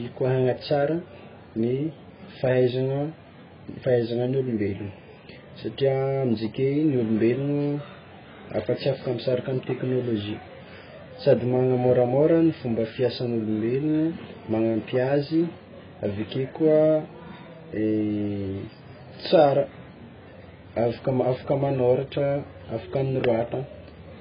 koa hagnatsara ny fahaizana fahaizanan'ny olombelogno satria amin'izy akeo igny olombelogno afa tsy afaka misaraka amy teknôlôjia sady manamôramôra fomba fiasan'olombelo, magnampy azy, aveke koa tsara afaka afaka magnoratra afaka anoratana.